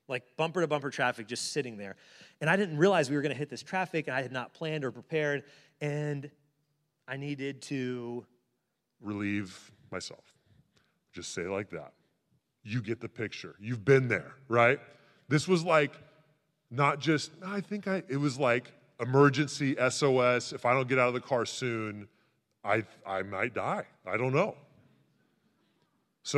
Like bumper to bumper traffic just sitting there. And I didn't realize we were going to hit this traffic and I had not planned or prepared. And I needed to relieve myself. Just say like that. You get the picture. You've been there, right? This was like not just, I think I, it was like emergency SOS. If I don't get out of the car soon, I, I might die. I don't know.